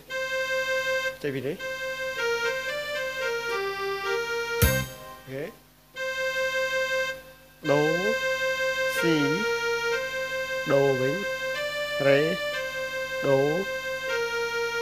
ចេះពីនេះ ré đố